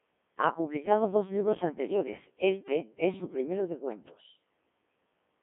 Ha publicado dos libros anteriores, este es su primero de cuentos.